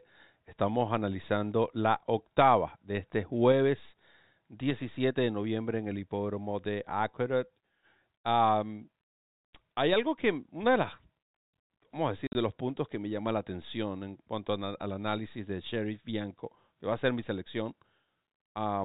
estamos analizando la octava de este jueves 17 de noviembre en el hipódromo de Aqueduct. hay algo que, una de las, vamos a decir, de los puntos que me llama la atención en cuanto al análisis de Sheriff Bianco, que va a ser mi selección,